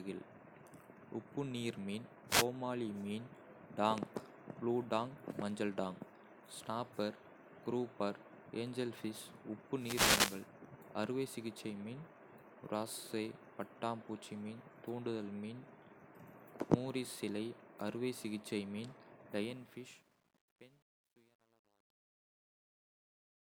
வகைகள்) உப்பு நீர் மீன் கோமாளி மீன் டாங் (ப்ளூ டாங், மஞ்சள் டாங்) ஸ்னாப்பர் குரூப்பர் ஏஞ்சல்ஃபிஷ் (உப்பு நீர் இனங்கள்) அறுவைசிகிச்சை மீன் வ்ராஸ்ஸே பட்டாம்பூச்சி மீன் தூண்டுதல் மீன் மூரிஷ் சிலை அறுவைசிகிச்சை மீன் லயன்ஃபிஷ் பெண் சுயநலவாதி கிளி மீன்